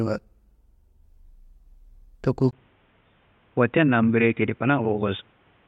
nuwa. Tuku hottelan biri ekidi kina wu gosu